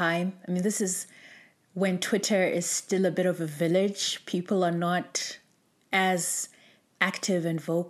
time. I mean, this is when Twitter is still a bit of a village. People are not as active and vocal